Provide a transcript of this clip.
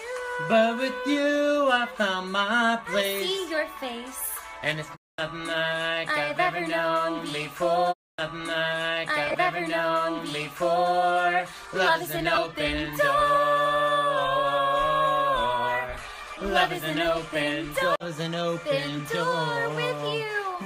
but with you, I found my place. I see your face. And it's I've ever known before. I've ever known before. Love is an open door. Love is an open door. Love is an open door with you.